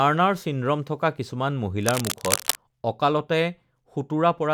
turner syndrome থকা কিছুমান মহিলাৰ মুখত অকালতে শোটোৰা পৰা